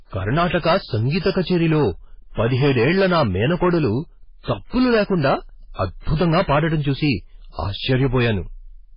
కర్ణాటక సంగీత కచేరీలో పదిహేడు ఏళ్ల నా మేనకోడలు తప్పులు లేకుండా అద్భుతంగా పాడటం చూసి ఆశ్చర్యపోయాను.